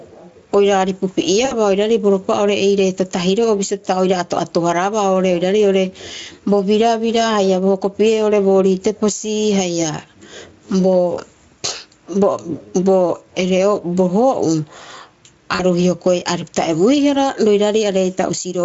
oira aripupi'eabaa oiraarei bo ropa'oo ei reetotahiro'oo, bisio pita oira ato'ato- haraaba oiraarei oo'ore bo birabira haia bo kopi'e'oo oo'ore boorii teposi haia bo bo bo ere'oo bo hoo'uu, aru hioko'i aripupita ebuihara roiraarei aree'ita usiro'o